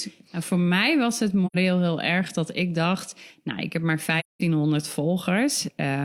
En voor mij was het moreel heel erg dat ik dacht: Nou, ik heb maar 1500 volgers. Ehm,